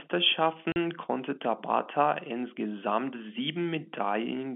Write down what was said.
Weltmeisterschaften konnte Tabata insgesamt sieben Medaillen